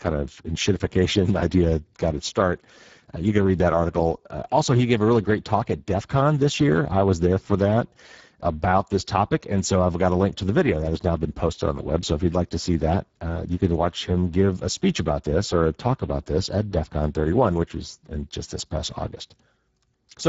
kind of enshittification idea got its start. Uh, you can read that article. Uh, also, he gave a really great talk at DEF CON this year. I was there for that about this topic. And so I've got a link to the video that has now been posted on the web. So if you'd like to see that, uh, you can watch him give a speech about this or talk about this at DEF CON 31, which was in just this past August. So